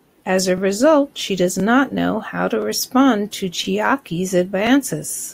As a result, she does not know how to respond to Chiaki's advances.